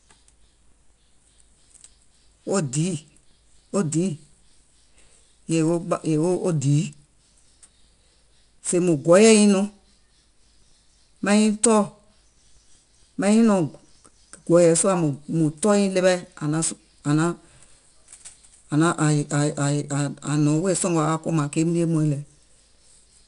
Wo diì, wo diì, yèè o o o ɓa, wo dìii, sèè mùŋ gɔɔyɛ̀ nyiŋ nɔŋ maŋ nyiŋ tɔɔ̀, maŋ nyiŋ nɔ̀ɔ̀ŋ gɔ̀ɔ̀yɛ̀ sùȧ mùŋ tɔɔ̀ nyìŋ ɗeweɛ̀ àŋ nɔŋ wèè sɔ̀ngɔ̀ aŋ kòmàŋ ke miè mɔɛ̀ŋ lɛ,